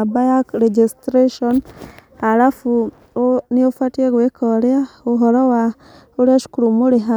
namba ya registration arabu ũ nĩũbatiĩ gwĩka ũrĩa ũhoro wa ũrĩa cukuru mũrĩhaga